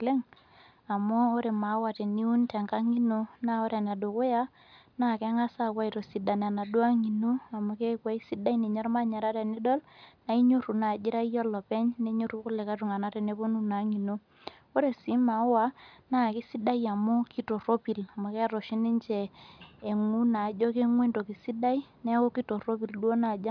oleng amu ore imaua naantokiting sidan oleng amu ore imaua teniun enkang ino naa ore nedukuya naa keng'as apuo aitosidan enaduo ang ino amu keeku aisidai ninye ormanyara tenidol naa inyorru naaji ira iyie olopeny nenyorru kulikae tung'anak teneponu inang ino ore sii imaua naa kisidai amu kitopirropil amu keeta oshi ninche eng'u naijo keng'u entoki sidai niaku kitorropil dua naaji